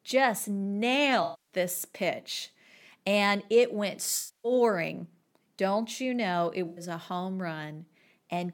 just nailed this pitch and it went soaring. Don't you know it was a home run and